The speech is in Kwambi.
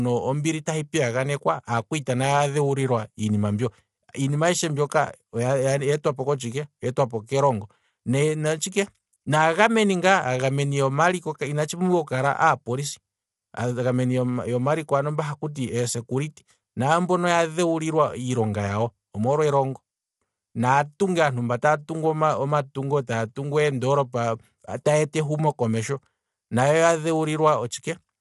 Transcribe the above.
ombili tahi piya ganekwa, aakwita nayo oya dhewulilwa iinima mbyo, iinima ayishe mbyoka oyee twapo kelongo, natshike, naagameni ngaa, aagameni yomaliko ina tshi pumbiwaike aapolisi. aagameni yomaliko mba hakuti eesecurity naambono oya dhewulilwa iilonga yawo omolwa elongo, naatungi, aantu mba taya tungu omatungo, taya tungu eendolopa, taya eta eshumo komesho, nayo oya dhewulilwa otshike,